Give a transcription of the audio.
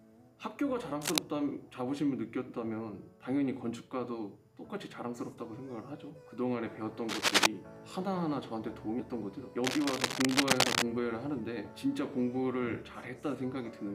학교가 자랑스럽다 자부심을 느꼈다면 당연히 건축가도 똑같이 자랑스럽다고 생각을 하죠 그동안에 배웠던 것들이 하나하나 저한테 도움이 됐던 것들 여기 와서 공부해라 공부해라 하는데 진짜 공부를 잘했다는 생각이 드는